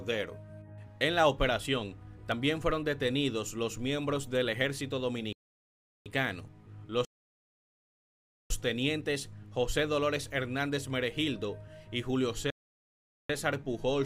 Cordero. En la operación también fueron detenidos los miembros del ejército dominicano, los tenientes José Dolores Hernández Meregildo y Julio César Pujols